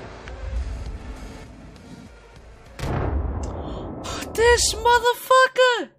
this motherfucker!